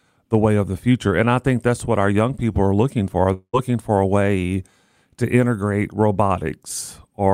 the way of the future. And I think that's what our young people are looking for. looking for a way to integrate robotics